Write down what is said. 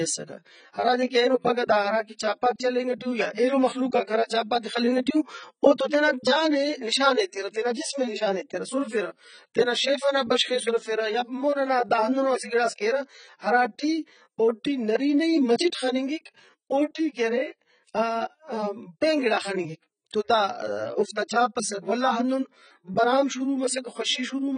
اسکہ ہرادے کہ اینو پھگہ دا ہراکہ چاپاک چلینگ ٹی او یا ایلو مخلوقاک ہرا چاپاتے خلنگ ٹی او او تو تینا جانے نشان ایترہ تینا جسمے نشان ایترہ سُرفرہ تینا شیف ئنا بشخے سُرفرہ یا مون ئنا دا ہندنو اسہ گڑاس کیرہ ہراٹی اوٹی نرینئی مچٹ خننگک اوٹی کہ پین گڑا خننگک تو دا اوفتا چاپ اسک ولا ہندن برام شروع مسکہ خوشی شروع